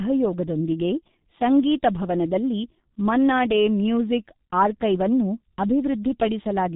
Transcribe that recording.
ಸಹಯೋಗದೊಂದಿಗೆ ಸಂಗೀತ ಭವನದಲ್ಲಿ ಮನ್ನಾ ಡೇ ಮ್ಯೂಸಿಕ್ ಆರ್ಕೈವ್ಅನ್ನು ಅಭಿವೃದ್ಧಿಪಡಿಸಲಾಗಿದೆ.